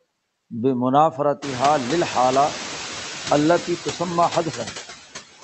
بے منافرتی ہا اللہ تی تسمہ حد سن